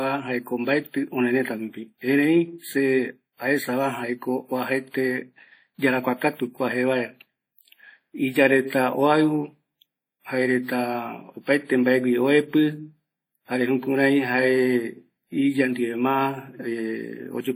jaeko mbaetɨ örërëta rupi, erei se aesava, jaeko oajaete yarakuakatu kua jevae, iya reta oau, opaete mbae gui oepɨ, jare jukurai iya ndive tata